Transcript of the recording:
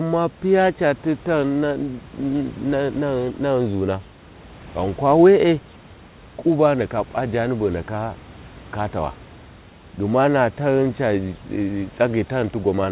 ma piya cati zuna ghankwa wee ƙu ba ghi ndaka p’a jani ghi ndaka tawa gma na taghum tsagyi ti gwamana